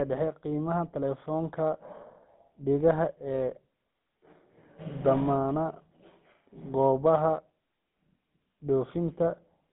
dhig qiimaha taleefoonka dhegaha ee dhammaan goobaha dhoofinta